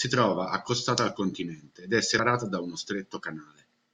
si trova accostata al continente ed è separata da uno stretto canale.